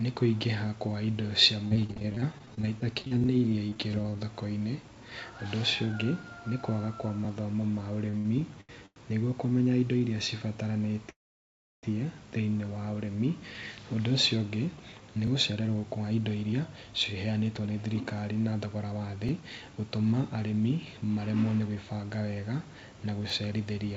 nĩ kũingĩha kwa indo cia maigĩrĩra na itakinyanĩirie ikĩro thoko-inĩ. Ũndũ ũcio ũngĩ nĩ kwaga kwa mathomo ma ũrĩmi nĩguo kũmenya indo iria cibataranĩtie thĩinĩ wa ũrĩmi. Ũndũ ũcio ũngĩ nĩgũcererwo kwa indo iria ciheanĩtwo nĩ thirikari na thogora wa thĩĩ gũtũma arĩmi maremwe nĩ gwĩbanga wega na gũcerithĩria